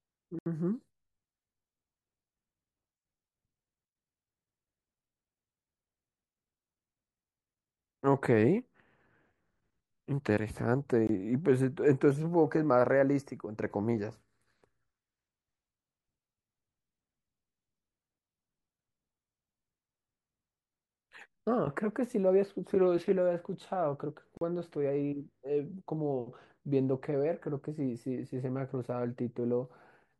Ujú. Ok, interesante. Y pues ent- entonces supongo que es más realístico, entre comillas. No, creo que sí lo había, escu- sí lo, sí lo había escuchado. Creo que cuando estoy ahí eh, como viendo qué ver, creo que sí, sí, sí se me ha cruzado el título